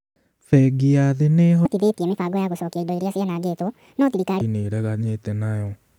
"Bengi ya Thĩ nĩ ĩhotithĩtie mĩbango ya gũcokia indo iria cianangĩtwo, no thirikari nĩ ĩreganĩte nayo".